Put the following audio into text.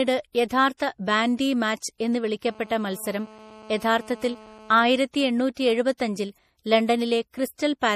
യഥാർത്ഥ bandy match എന്ന് വിളിക്കപ്പെട്ട മത്സരം യഥാർത്ഥത്തിൽ ആയിരത്തിഎണ്ണൂറ്റിഎഴുപത്തഞ്ചില്‍ ലണ്ടനിലെ ക്രിസ്റ്റൽ